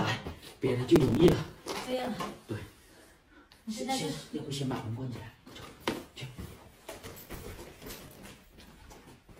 来，别的就容易了。这样。对。你现在先，要不先把门关起来。